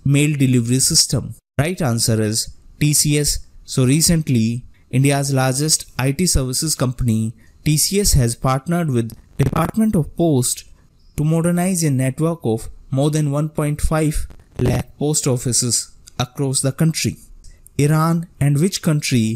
mail delivery system? Right answer is TCS. So recently, India's largest IT services company, TCS has partnered with Department of Post to modernize a network of more than 1.5 lakh post offices across the country. Iran and which country